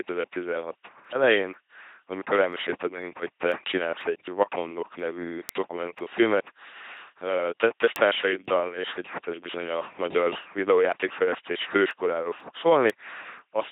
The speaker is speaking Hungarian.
2016 elején, amikor elmesélted nekünk, hogy te csinálsz egy Vakondok nevű dokumentumfilmet tettestársaiddal, és hogy hát ez bizony a magyar videójátékfejlesztés hőskoráról fog szólni.